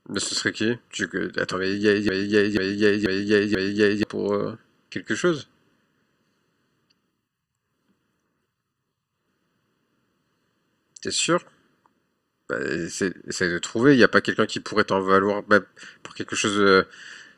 Mais ce serait qui? Tu- Attends mais il y a, il y pour euh, quelque chose? T'es sûr? Bah, essaie, essaie de trouver. Il n'y a pas quelqu'un qui pourrait t'en valoir bah, pour quelque chose. euh,